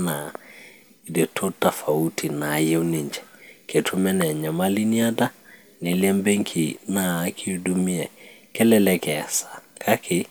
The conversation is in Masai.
enaa iretot tofauti naayieu ninche ketum enaa enyamali niata nilo embenki naa akiudumiay, kelelek eya esaa kake